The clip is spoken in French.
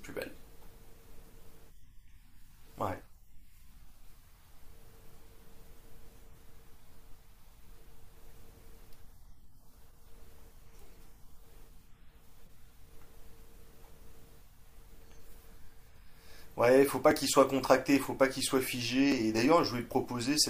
plus belle. Ouais. Ouais, faut pas qu'il soit contracté, faut pas qu'il soit figé. Et d'ailleurs, je voulais te proposer, ça